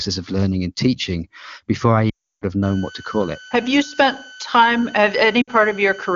of learning and teaching before I have known what to call it. Have you spent time, have any part of your career